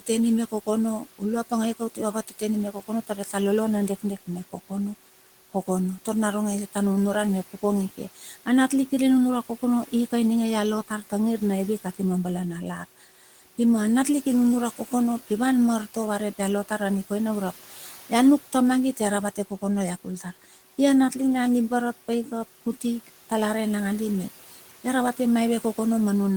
vuteten ime kokono, ulo apangei ka, va ta vateten i me kokono tar ia ta lolo na dekdek me kokona, kokono. Tar naronge iata nunuran mep kokong ike. A nat lik kiri nunure kokono, ika ininge ia lotar ta ngir na evi kati ma bala na lar, pi ma anatlik inunure kokono ivan ma artovo, varei mep ia lotar anikoina urep ia nuk ta magit ia ravate kokona ia ravate kokono ia kul tar, pi anatlik di barat pai ap kuti dala rei nangandi mep, iaravate maive kokono ma nuna